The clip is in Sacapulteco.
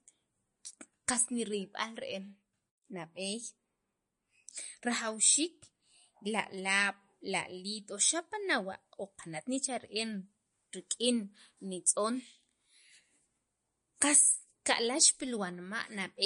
kik qas niriyb'al re'en nab'eey, rajawxiik lalab' li aliit o xapa' nawa' o qana't nera' re'en rik'in nitz'oon qas ka'lax pil wanma' nab'eey